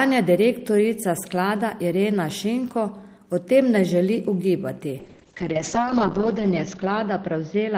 direktorica sklada Irena Šinko o tem ne želi ugibati, ker je sama vodenje sklada prevzela